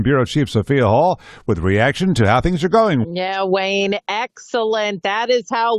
Bureau Chief Sophia Hall, with reaction to how things are going Yeah, Wayne, excellent. That is how